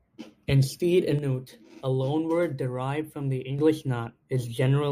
In stead enoot, a loanword derived from the English naught is generally